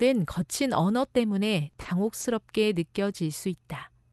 거친 언어 때문에 당혹스럽게 느껴질 수 있다.